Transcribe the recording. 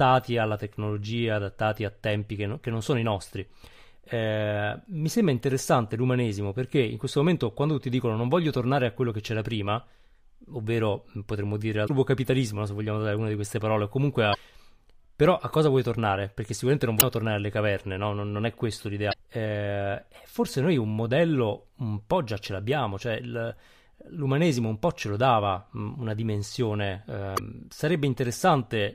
alla tecnologia, adattati a tempi che, no, che non sono i nostri. Eh, mi sembra interessante l'umanesimo perché in questo momento quando tutti dicono non voglio tornare a quello che c'era prima, ovvero mm, potremmo dire al turbocapitalismo, se vogliamo dare una di queste parole, o comunque a, però a cosa vuoi tornare? Perché sicuramente non vogliamo tornare alle caverne, no? non, non è questo l'ideale. Eh, forse noi un modello un po' già ce l'abbiamo, cioè il, l'umanesimo un po' ce lo dava mm, una dimensione. Eh, sarebbe interessante,